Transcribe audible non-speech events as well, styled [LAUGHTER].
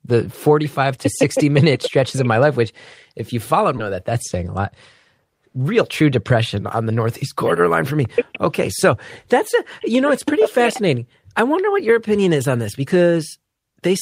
the 45 to 60 [LAUGHS] minute stretches of my life, which, if you followed know that that's saying a lot. Real true depression on the Northeast corridor line for me. Okay, so that's a, you know, it's pretty [LAUGHS] fascinating. I wonder what your opinion is on this because they